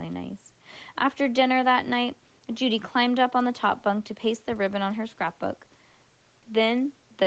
nice. After dinner that night, Judy climbed up on the top bunk to paste the ribbon on her scrapbook. Then the